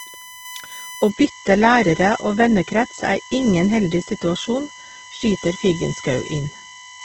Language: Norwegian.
Å bytte lærere og vennekrets er ingen heldig situasjon, skyter Figenschou inn.